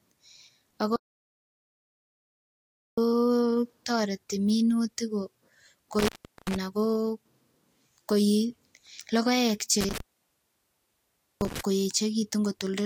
Ako kotoreti minutik anan ko koii logoek koeechekitun